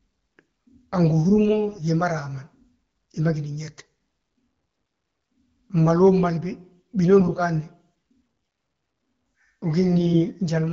angí húri mo hima raamani, hima gíni ñég. binooni ugaadni, ungi ngi njali